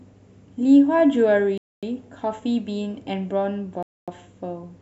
Lee Hwa Jewellery Coffee Bean and Braun Buffel